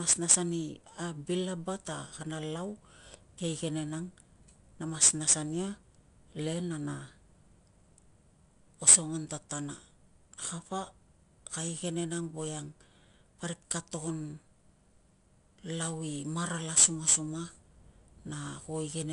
mas nas ani a bil laba ta kana lau ke igenen ang na mas nas ania le na, na osongon tatana. Na kapa ka igenen ang voiang parik ka togon lau i marala sumasuma na ko igenen,